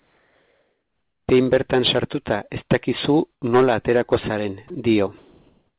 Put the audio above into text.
Behin bertan sartuta, ez dakizu nola aterako zaren, dio.